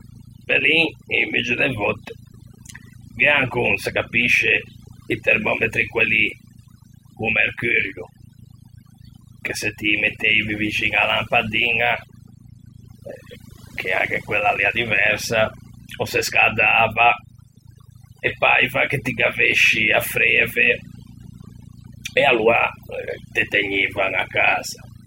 Bellin, un muggio de vòtte. Gh'ea ancon, se capisce, i termòmetri quelli co-o mercurio, che se ti î metteivi vixin a-a lampadiña, che anche quella a l'ea diversa, o se scädava, e paiva che ti gh'avësci a freve e aloa te tegnivan à casa.